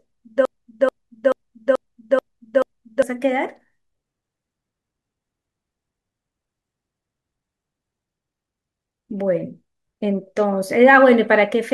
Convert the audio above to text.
don- vas a quedar? Bueno, entonces, ah, bueno, ¿y para qué